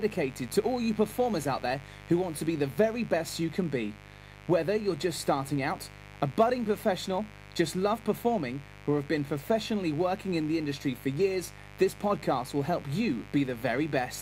dedicated to all you performers out there who want to be the very best you can be. Whether you're just starting out, a budding professional, just love performing, or have been professionally working in the industry for years, this podcast will help you be the very best.